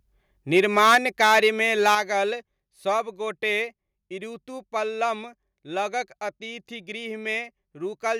निर्माण कार्यमे लागल सबगोटे इरुत्तु पल्लम लगक अतिथि गृहमे रुकल